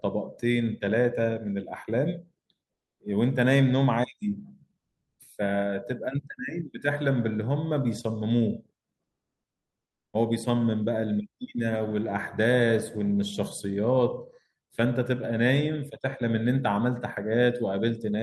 طبقتين ثلاثة من الأحلام وأنت نايم نوم عادي فتبقى أنت نايم بتحلم باللي هم بيصمموه هو بيصمم بقى المدينة والأحداث وإن الشخصيات فأنت تبقى نايم فتحلم إن أنت عملت حاجات وقابلت